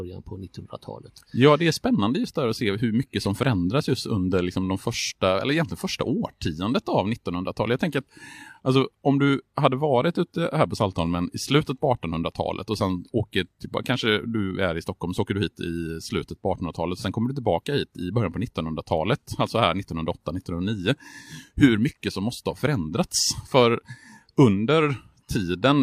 början på 1900-talet. Ja, det är spännande just där att se hur mycket som förändras just under liksom de första, eller egentligen första årtiondet av 1900-talet. Jag tänker att Alltså om du hade varit ute här på Saltholmen i slutet på 1800-talet och sen åker tillbaka, kanske du är i Stockholm, så åker du hit i slutet på 1800-talet och sen kommer du tillbaka hit i början på 1900-talet, alltså här 1908, 1909. Hur mycket som måste ha förändrats. För under tiden,